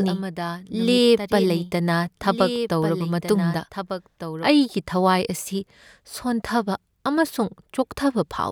ꯑꯃꯗ ꯅꯨꯃꯤꯠ ꯇꯔꯦꯠꯅꯤ ꯂꯦꯞꯄ ꯂꯩꯇꯅ ꯊꯕꯛ ꯇꯧꯔꯕ ꯃꯇꯨꯡꯗ ꯑꯩꯒꯤ ꯊꯋꯥꯏ ꯑꯁꯤ ꯁꯣꯟꯊꯕ ꯑꯃꯁꯨꯡ ꯆꯣꯛꯊꯕ ꯐꯥꯎꯏ꯫